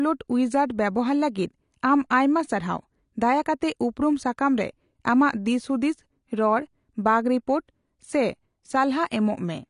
Upload wizard ᱵᱮᱣᱦᱟᱨ ᱞᱟᱹᱜᱤᱫ ᱟᱢ ᱟᱭᱢᱟ ᱥᱟᱨᱦᱟᱣ ᱾ᱫᱟᱭᱟᱠᱟᱛᱮ ᱩᱯᱨᱩᱢ ᱥᱟᱠᱟᱢᱨᱮ ᱟᱢᱟᱜ ᱫᱤᱥᱼᱦᱩᱫᱤᱥ, ᱨᱚᱲ, ᱵᱟᱜ ᱨᱤᱯᱚᱨᱴ, ᱥᱮ ᱥᱟᱞᱦᱟ ᱮᱢᱚᱜ ᱢᱮ ᱾